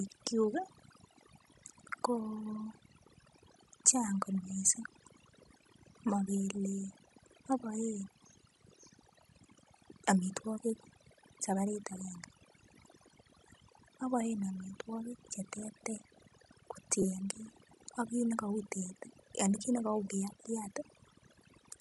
kiagikchuk ii ko chang'kot missing, mogele oboen omitwogik sabarit agenge, oboen omitwogik cheterter kotiengen ak kiit negou teta anan kiit negou kiakyat ii